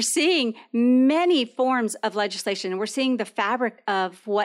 seeing many forms of legislation. We're seeing the fabric of what